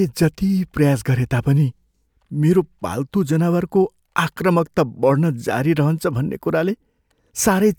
जति प्रयास गरे तापनि मेरो पाल्तु जनावरको आक्रामकता बढ्न जारी रहन्छ भन्ने कुराले साह्रै